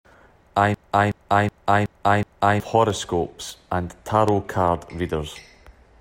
I'm horoscopes and tarot card readers.